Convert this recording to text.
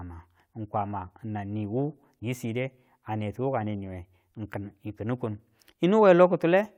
kwama, kwama nanag ni wu ni side ane tu wukane niwe ng kin kinin kun, yinu we lokitule,